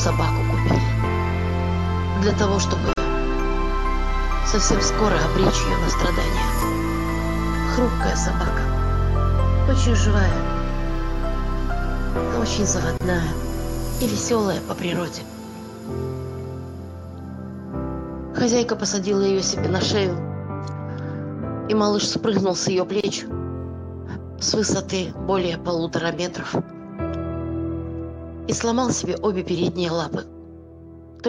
собаку купили. Для того, чтобы совсем скоро обречь ее на страдания. Хрупкая собака, очень живая, но очень заводная и веселая по природе. Хозяйка посадила ее себе на шею, и малыш спрыгнул с ее плеч с высоты более полутора метров и сломал себе обе передние лапы